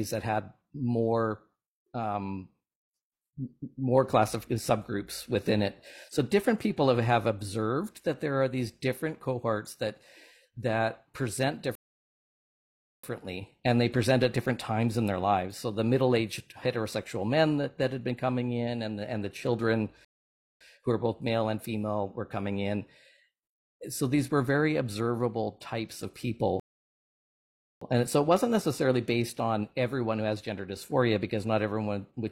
that had more um, more of uh, subgroups within it. So different people have, have observed that there are these different cohorts that that present differently and they present at different times in their lives. So the middle-aged heterosexual men that, that had been coming in and the, and the children who are both male and female were coming in. So these were very observable types of people. And so it wasn't necessarily based on everyone who has gender dysphoria because not everyone with